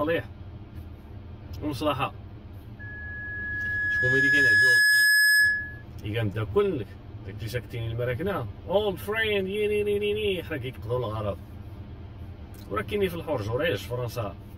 ومصلحه شكون ملي كان ربي يقام دا كلك داك اللي ساكتين المراكنه اولد فريند يني ني ني ني حنا كيقضوا الغرض وراه كاينين في الحرج وريش فرنسا